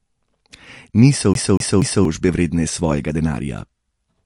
Niso naložbe vredne svojega denarja!